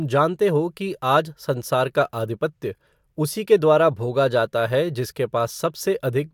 जानते हो कि आज संसार का आधिपत्य उसी के द्वारा भोगा जाता है जिसके पास सबसे अधिक